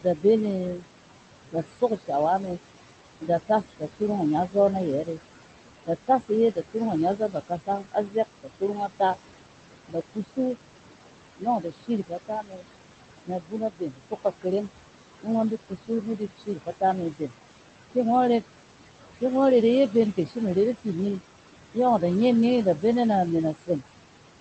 ida bene da sok icawa me, ida tas ida turung anyazↄn na yet me, ida tas ida turung anyazↄn da kasa a zɛk da turung ata da kusu nↄng ida shirik ata me nɛ bun naben. Isok ka kareng ni ngↄn di kusu ni di shirik afa me ben. kingↄn ret, ki ngↄn ret iye iben ki ishim iret ifi ning, iyↄng ida nye ninge ida bene nɛ name na seng